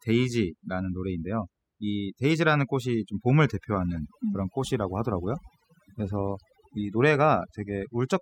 데이지라는 노래인데요. 이 데이지라는 꽃이 좀 봄을 대표하는 음. 그런 꽃이라고 하더라고요. 그래서 이 노래가 되게